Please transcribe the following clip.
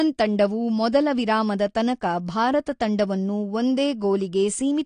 ತಂಡವು ಮೊದಲ ವಿರಾಮದ ತನಕ ಭಾರತ ತಂಡವನ್ನು ಒಂದೇ ಗೋಲಿಗೆ